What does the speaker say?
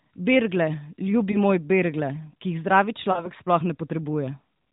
Bergle, ljubi moj, bergle, ki jih zdrav človek sploh ne potrebuje!